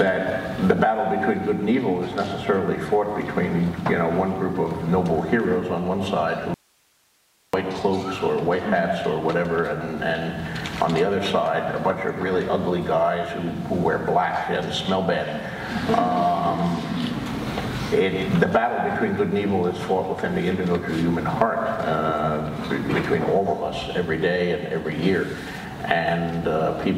that the battle between good and evil is necessarily fought between, you know, one group of noble heroes on one side who white cloaks or white hats or whatever, and, and on the other side, a bunch of really ugly guys who, who wear black and smell bad. Um, it, the battle between good and evil is fought within the individual human heart, uh, between all of us, every day and every year. And uh, people